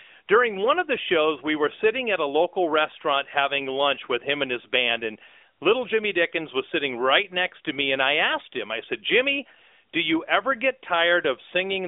During one of the shows, we were sitting at a local restaurant having lunch with him and his band, and Little Jimmy Dickens was sitting right next to me, and I asked him, I said, Jimmy, do you ever get tired of singing